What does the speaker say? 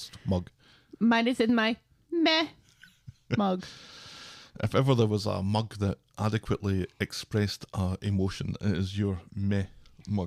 mug. Mine is in my meh mug. If ever there was a mug that adequately expressed uh, emotion, it is your meh mug.